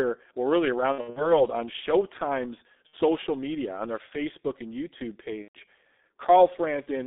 well, really around the world on Showtime's social media, on their Facebook and YouTube page. Carl Frampton